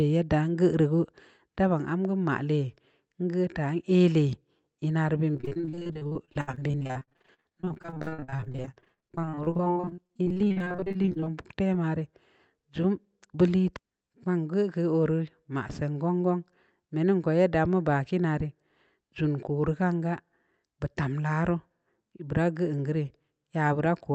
yadda nə gul ruhue tāan angum malə gue tan ii lāa ii nar bəən-bəən ii gue ruhu lam biin nia nu kam ban ba'am bi əb kpan wuru gaggan ii ləna vuru lii lung te ma rə jum belii pon gue kə ɔro ma səan gunggun mə niin kuyə damu ba ki na rə jum koro kanga bətam laru mbəra gal ngəra ya bərə